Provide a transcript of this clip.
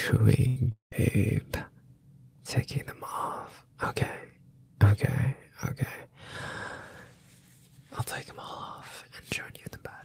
doing, babe? Taking them off. Okay, okay, okay. I'll take them all